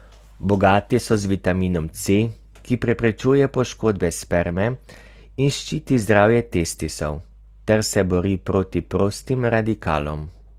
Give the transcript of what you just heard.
Bogati so z vitaminom C, ki preprečuje poškodbe sperme in ščiti zdravje testisov ter se bori proti prostim radikalom.